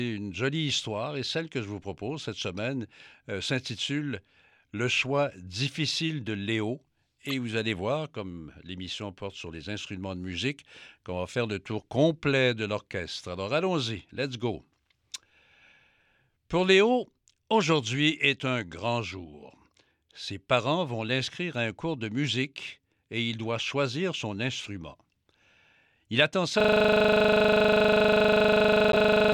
une jolie histoire et celle que je vous propose cette semaine s'intitule Le choix difficile de Léo. Et vous allez voir, comme l'émission porte sur les instruments de musique, qu'on va faire le tour complet de l'orchestre. Alors allons-y, let's go. Pour Léo, aujourd'hui est un grand jour. Ses parents vont l'inscrire à un cours de musique et il doit choisir son instrument. Il attend ça